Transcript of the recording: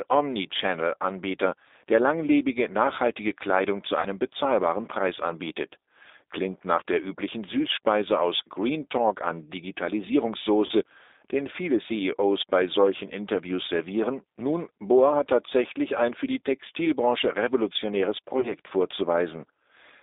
Omni-Channel-Anbieter, der langlebige, nachhaltige Kleidung zu einem bezahlbaren Preis anbietet. Klingt nach der üblichen Süßspeise aus Green Talk an Digitalisierungssoße, den viele CEOs bei solchen Interviews servieren. Nun, Bohr hat tatsächlich ein für die Textilbranche revolutionäres Projekt vorzuweisen.